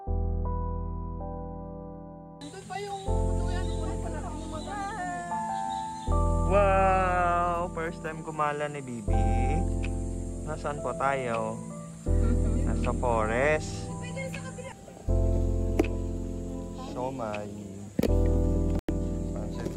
time kumala ni Bibi. Nasaan po tayo? Nasa forest. Somay. Pancit